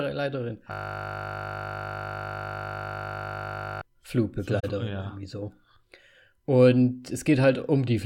Flugbegleiterin. Also, Flugbegleiterin, so, ja. irgendwie so. Und es geht halt um die